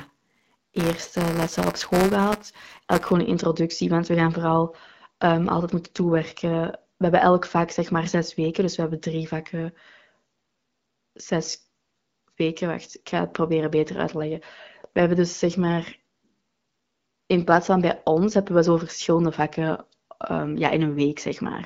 eerste lessen op school gehad. Elk gewoon een introductie, want we gaan vooral ehm, altijd moeten toewerken. We hebben elk vak zeg maar zes weken, dus we hebben drie vakken. Zes weken, wacht, ik ga het proberen beter uit te leggen. We hebben dus zeg maar, in plaats van bij ons, hebben we zo verschillende vakken Ehm, ja, in een week, zeg maar.